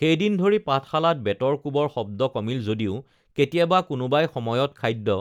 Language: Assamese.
সেইদিন ধৰি পাঠশালাত বেতৰ কোবৰ শব্দ কমিল যদিও কেতিয়াবা কোনোবাই সময়ত খাদ্য